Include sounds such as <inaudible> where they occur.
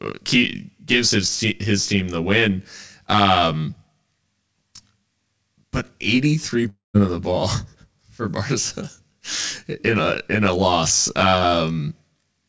keep, gives his his team the win. Um, but eighty three of the ball <laughs> for Barca <laughs> in a in a loss. Um,